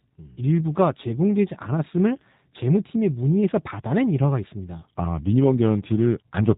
음. 일부가 제공되지 않았음을 재무팀에 문의해서 받아낸 일화가 있습니다. 아, 미니멈 개런티를 안